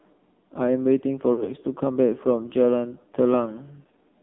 I am waiting for Rex to come back from Jalan Telang